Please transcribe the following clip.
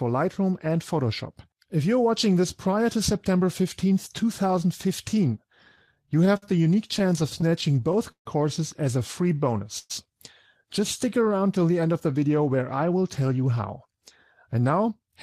Lightroom and Photoshop. If you're watching this prior to September 15, 2015, you have the unique chance of snatching both courses as a free bonus. Just stick around till the end of the video where I will tell you how. And now,